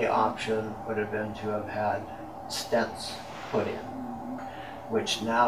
option would have been to have had stents put in, which now